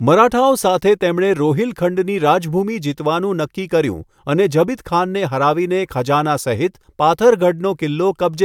મરાઠાઓ સાથે તેમણે રોહિલખંડની રાજભૂમી જીતવાનું નક્કી કર્યું અને ઝબિત ખાનને હરાવીને ખજાના સહિત પાથરગઢનો કિલ્લો કબજે